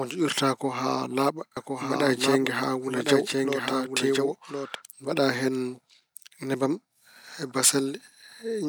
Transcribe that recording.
ko njuɗirta ko haa laaɓa, mbaɗa e jeeynge haa wula jaw. Lootaa tewu o, mbaɗa hen nebam e bassalle,